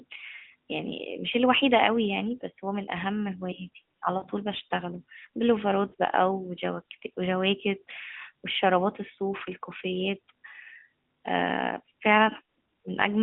يعني مش الوحيدة قوي يعني بس هو من اهم هواياتي على طول بشتغله بلوفرات بقى وجواكت وجواكت والشرابات الصوف الكوفيات آه فعلا من أجمل